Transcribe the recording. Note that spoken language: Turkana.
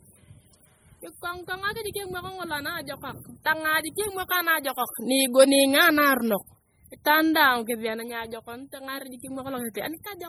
kikongkongak jik emwak ngolo anajokak tangaa jik emwak anajokak nigol ningaa narunok itaan daang kisiyan niajekon tangare jik emwak lokitetet anikajekon.